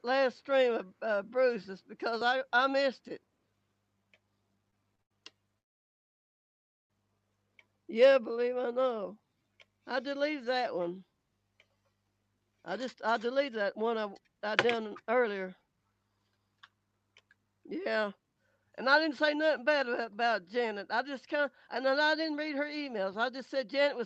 last stream of uh, Bruce's because I, I missed it. Yeah, believe I know. I deleted that one. I just I deleted that one I I done earlier. Yeah. And I didn't say nothing bad about Janet. I just kind of, and then I didn't read her emails. I just said Janet was